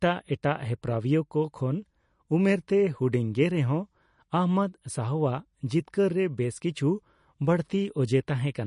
ᱮᱴᱟᱜ ᱮᱴᱟᱜ ᱦᱮᱯᱨᱟᱣᱤᱭᱟᱹ ᱠᱚ ᱠᱷᱚᱱ ᱩᱢᱮᱨᱛᱮᱭ ᱦᱩᱰᱤᱧᱜᱮ ᱨᱮᱦᱚᱸ, ᱟᱦᱚᱢᱚᱫ ᱥᱟᱦᱚᱣᱟᱜ ᱡᱤᱛᱠᱟᱹᱨ ᱨᱮ ᱵᱮᱥ ᱠᱤᱪᱷᱩ ᱵᱟᱹᱲᱛᱤ ᱚᱡᱮ ᱛᱟᱦᱮᱸ ᱠᱟᱱᱟ